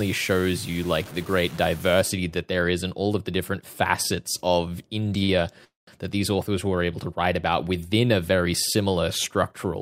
shows you like the great diversity that there is and all of the different facets of India that these authors were able to write about within a very similar structural